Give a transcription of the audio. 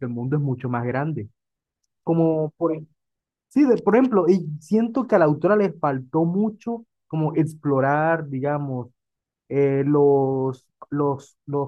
el mundo es mucho más grande. Como por, ej- sí, de- por ejemplo, y siento que a la autora le faltó mucho como explorar, digamos, eh, los, los, los